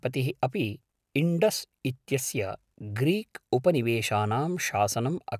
अपि इण्डस् इत्यस्य ग्रीक् उपनिवेशानां शासनम्